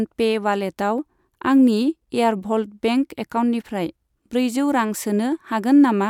Pay वालेटआव आंनि एयारभल्ट बेंक एकाउन्टनिफ्राय ब्रैजौ रां सोनो हागोन नामा?